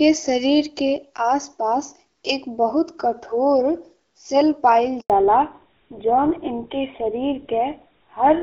शरीर के आस पास एक बहुत कठोर सेल पाइ ल जाला जौन एनके शरीर के हर